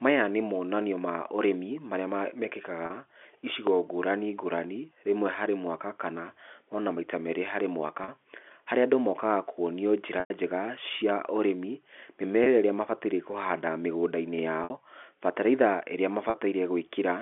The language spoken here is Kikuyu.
maya nĩ monanio ma ũrĩmi marĩa mekĩkaga icigo ngũrani ngũrani rimwe harĩ mwaka kana ona maita meri harĩ mwaka, harĩa andũ mokaga kũonio njĩra njega cia ũrĩmi , mĩmera ĩria mabataire kũhanda mĩgũnda-inĩ yao, bataraitha iria mabataire gwikĩra